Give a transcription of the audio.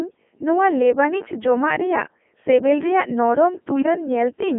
ᱱᱚᱶᱟ ᱞᱮᱵᱟᱱᱤᱡ ᱡᱚᱢᱟᱜ ᱨᱮᱭᱟᱜ ᱥᱮᱵᱮᱞ ᱨᱮᱭᱟᱜ ᱱᱚᱨᱚᱢ ᱛᱩᱞᱟᱹᱱ ᱧᱮᱞᱛᱤᱧ